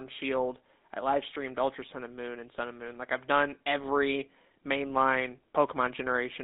and Shield. I live streamed Ultra Sun and Moon and Sun and Moon. Like I've done every mainline Pokemon generation.